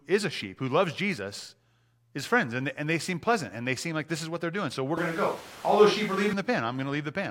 is a sheep, who loves Jesus, is friends and, and they seem pleasant and they seem like this is what they're doing. So we're going to go. All those sheep are leaving the pen. I'm going to leave the pen.